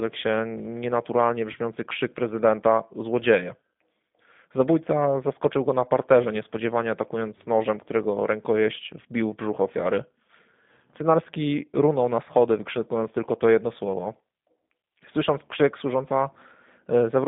się nienaturalnie brzmiący krzyk prezydenta złodzieje. Zabójca zaskoczył go na parterze, niespodziewanie atakując nożem, którego rękojeść wbił w brzuch ofiary. Cynarski runął na schody, wykrzykując tylko to jedno słowo. Słysząc krzyk, służąca e,